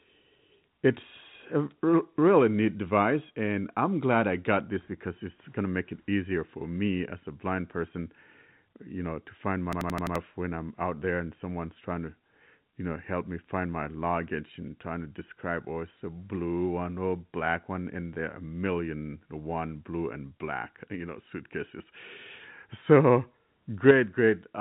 it's a r- really neat device, and I'm glad I got this because it's going to make it easier for me as a blind person, you know, to find my stuff when I'm out there and someone's trying to you know, helped me find my luggage and trying to describe, oh, it's a blue one or oh, black one, and there are a million one blue and black, you know, suitcases. So great, great